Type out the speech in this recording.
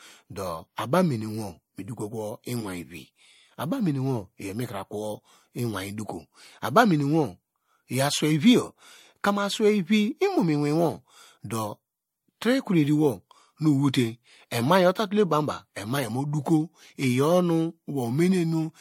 do abamenewo midokowo iwinvi abamene wo iyonu mihakuwo iwin doko, abamene wo kam asweivi imomiyei wo do tre ekre riwo nu owote ema yo atatemu banuba ema yo modoko iyoyonu womene nu